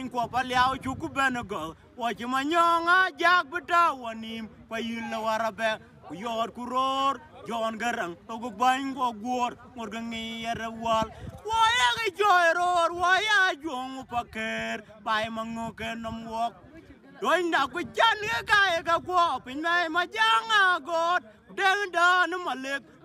ko pa liao chu ku ben go wo chi jak bta wonim pa yin la warabe ku kuror John garang togok bain go gor morgan yara wal waya ga joeror waya jong paker bai mango kenom wok doin da ku jan ga ga ga ko pin mai ma janga god den da malek